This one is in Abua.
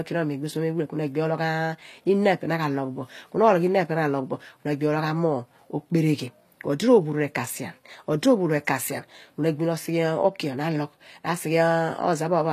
akirion na ro miin meh equsi pho meh wila ku na agbi ologh innah ipe na ka logh ku na agbi ologh amum okperegh ku odi rophal rekinsia ku na gbi osiqhe ukio na logh na sique rinya